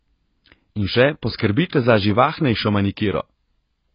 In še, poskrbite za živahnejšo manikiro!